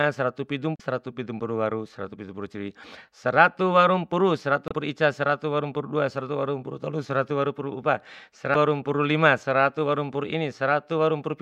seratu pidumpuru seratu pidumpuru pidu, seratu pidumpuru waru, seratu pidumpuru ciwi, seratu warumpuru, seratu warumpuru ica, seratu warumpuru dua, seratu warumpuru tolu, seratu warumpuru upa, seratu warumpuru lima, seratu warumpuru ini, seratu warumpuru